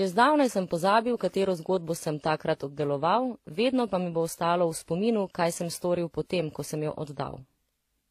Že zdavnaj sem pozabil, katero zgodbo sem takrat obdeloval, vedno pa mi bo ostalo v spominu, kaj sem storil potem, ko sem jo oddal.